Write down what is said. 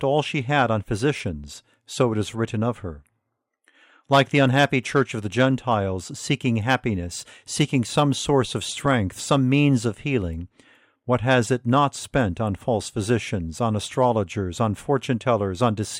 all she had on physicians, so it is written of her. Like the unhappy church of the Gentiles, seeking happiness, seeking some source of strength, some means of healing, what has it not spent on false physicians, on astrologers, on fortune tellers, on